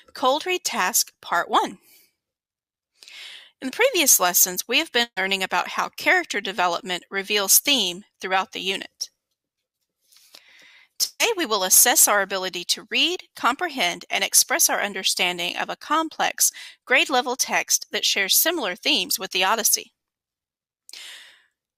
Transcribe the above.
Cold Read Task Part 1. In the previous lessons, we have been learning about how character development reveals theme throughout the unit. Today, we will assess our ability to read, comprehend, and express our understanding of a complex, grade level text that shares similar themes with the Odyssey.